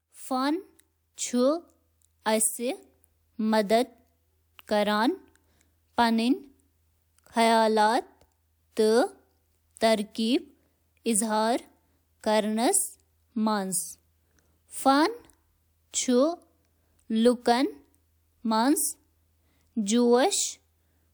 معاشرس منٛز چِھ آرٹک واریاہ مقصد، یتھ منٛز شٲمل: مواصلات، تٲریخُک تحفظ، سمأجی سرگرمی، ثقافتی شناخت، نفسیاتی